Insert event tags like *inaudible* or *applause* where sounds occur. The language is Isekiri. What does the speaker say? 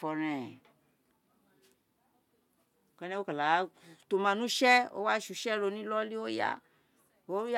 rem *hesitation* ti o ma ne use̱ wa sé ro ni inoli *unintelligible* uloo